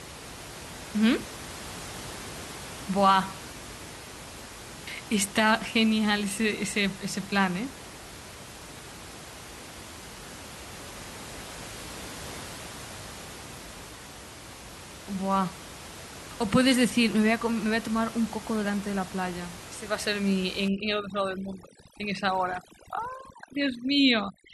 Ujú. Buah, está genial ese, ese, ese plan, ¿eh? Buah. O puedes decir, me voy a, com- me voy a tomar un coco delante de la playa. Ese va a ser mi en, en el otro lado del mundo, en esa hora. ¡Ah, Dios mío!